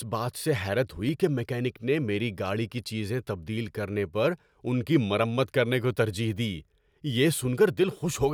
بات سے حیرت ہوئی کہ میکینک نے میری گاڑی کی چیزیں تبدیل کرنے پر ان کی مرمت کرنے کو ترجیح دی۔ یہ سن کر دل خوش ہو